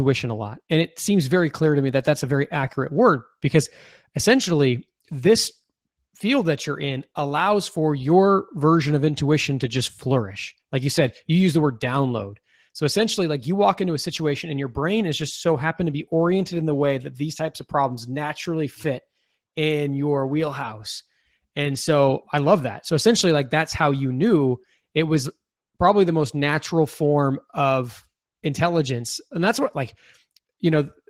intuition a lot, and it seems very clear to me that that's a very accurate word because essentially, this field that you're in allows for your version of intuition to just flourish. Like you said, you use the word download. So essentially, like you walk into a situation and your brain is just so happen to be oriented in the way that these types of problems naturally fit in your wheelhouse. And so I love that. So essentially, like that's how you knew it was probably the most natural form of intelligence. And that's what, like, you know,